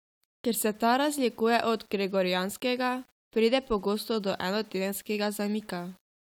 Ker se ta razlikuje od Gregorijanskega, pride pogosto do enotedenskega zamika.